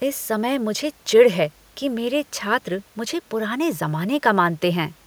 इस समय मुझे चिढ़ है कि मेरे छात्र मुझे पुराने ज़माने का मानते हैं।